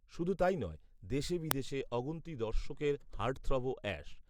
শুধু তাই নয়, দেশে বিদেশে অগুন্তি দর্শকের হার্টথ্রবও অ্যাশ